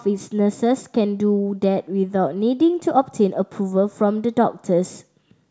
its nurses can do that without needing to obtain approval from the doctors